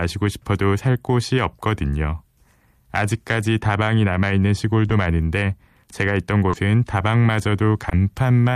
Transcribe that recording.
마시고 싶어도 살 곳이 없거든요. 아직까지 다방이 남아있는 시골도 많은데 제가 있던 곳은 다방마저도 간판만